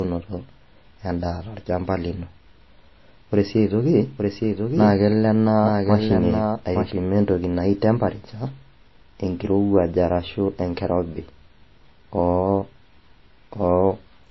embulunoto endaa tolchamba lino ore sii ae toki naa kelo ena mashini aipima entoki naji temperature enkirowuaj arashu enkirobi oh